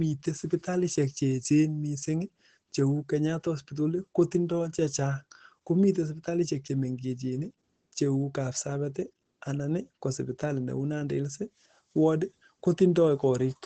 miten sipitalisiek keechen missing kou Kenyatta hospital kotindo chechang',komiten sipitalisiek chemengechen ii kou Kabsabet ii anan ko sipitalit neu Nandi hills, ward kotindoi korik